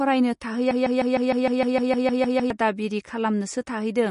फरायनो थाहैयाखैले दादाबिरि खालामनोसो थाहैदों.